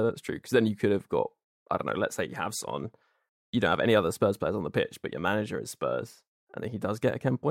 that's true. Because then you could have got, I don't know, let's say you have Son you don't have any other Spurs players on the pitch, but your manager is Spurs, and then he does get a chem point,